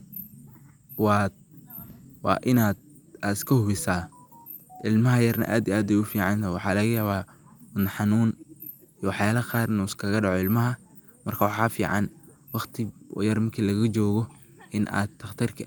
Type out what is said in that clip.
waa waa inaad aad iskaa huwiisa ilmaaha yaar aad ayeey uu ficaan yihiin waxa laaga yaawa ama xanuun iyo wax yaala qaar inu iskagaa dhaaco ilmaaha markaa waxa ficaan waqtii yaar maarki lagaa joogo iin aad taaqtarka